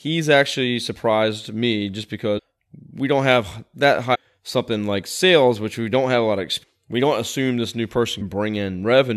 he's actually surprised me just because we don't have that high something like sales, which we don't have a lot of experience We don't assume this new person can bring in revenue